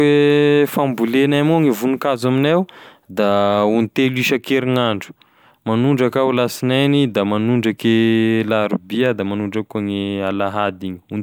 e fambolenay amignao, gne voninkazo aminay ao da ontelo isankerignandro, magnodraka aho lasinainy da magnondraky e larobia da magnondraky koa gne alahady igny,